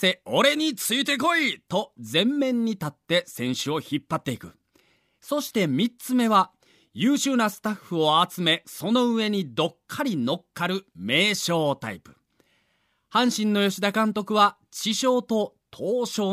せ、俺についてこいと前面に立って選手を引っ張っていく。そして三つ目は、優秀なスタッフを集め、その上にどっかり乗っかる名将タイプ。阪神の吉田監督は、地将と東将